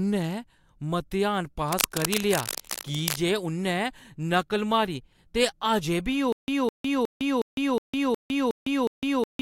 उʼन्नै मतेहान पास करी लेआ की जे उʼन्नै नकल मारी ते अजें बी